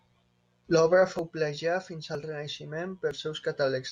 L'obra fou plagiada fins al Renaixement pels seus catàlegs